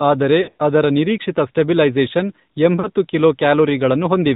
ಆದರೆ ಅದರ ನಿರೀಕ್ಷಿತ ಸ್ಟಬಿಲೈಝೇಷನ್ ಎಂಭತ್ತು ಕಿಲೋ ಕ್ಯಾಲೊರಿಗಳನ್ನು ಹೊಂದಿವೆ.